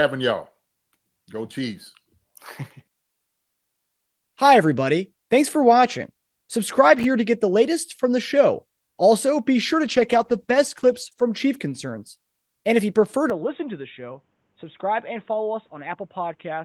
having y'all. Go Chiefs. Hi, everybody. Thanks for watching. Subscribe here to get the latest from the show. Also, be sure to check out the best clips from Chief Concerns. And if you prefer to listen to the show, subscribe and follow us on Apple Podcasts,